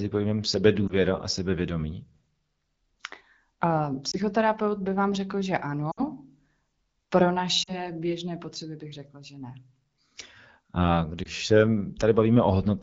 pojmem sebedůvěra a sebevědomí? Uh, psychoterapeut by vám řekl, že ano, pro naše běžné potřeby bych řekla, že ne. A když se tady bavíme o hodnotách,